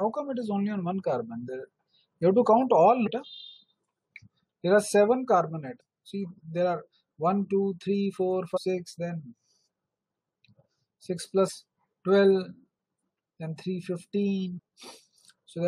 How come it is only on one carbon? There, you have to count all, na, beta. There are seven carbon atoms. See, there are one, two, three, four, five, six. then 6 plus 6, 12, then 3, 15. So there